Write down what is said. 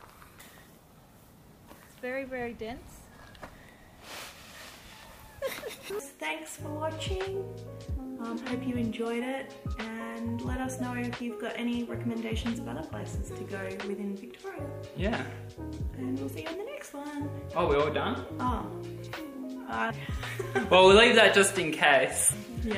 It's very, very dense. Thanks for watching. Um, hope you enjoyed it and let us know if you've got any recommendations of other places to go within Victoria. Yeah. And we'll see you in the next one. Oh, we're all done? Oh, I know. well, we'll leave that just in case.